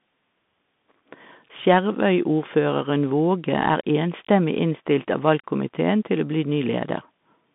Skjervøy-ordføreren Waage er enstemmig innstilt av valgkomiteen til å bli ny leder.